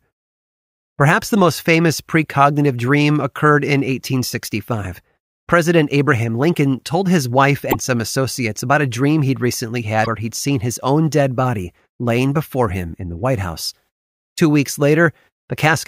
Perhaps the most famous precognitive dream occurred in 1865. President Abraham Lincoln told his wife and some associates about a dream he'd recently had where he'd seen his own dead body laying before him in the White House. Two weeks later, the casket